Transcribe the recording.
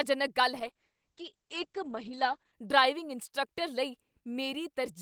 ਗੱਲ ਹੈ ਕੀ ਇੱਕ ਮਹਿਲਾ ਡਰਾਈਵਿੰਗ ਇੰਸਟ੍ਰਕਟਰ ਲਈ ਮੇਰੀ ਤਰਜੀਹ